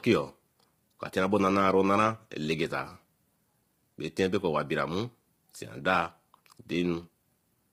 luckyo tinya bo enana elegeta beh etiepeku owabiramu, sen daa, daennu